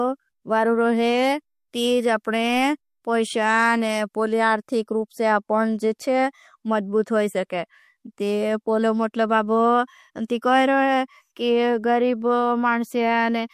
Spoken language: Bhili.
वारू रोहे तीज अपने पैशा ने पोली आर्थिक रूप। से अपने जेचे मज़्बूत होई सके पोलो मतलो बाबो ती कहेरो है कि। गरीब माणसी है और